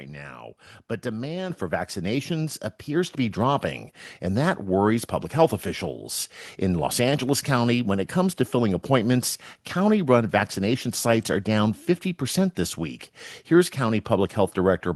now, but demand for vaccinations appears to be dropping, and that worries public health officials. In Los Angeles County, when it comes to filling appointments, county run vaccination sites are down 50% this week. Here's County Public Health Director